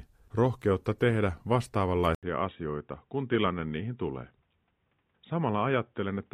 rohkeutta tehdä vastaavanlaisia asioita, kun tilanne niihin tulee. Samalla ajattelen, että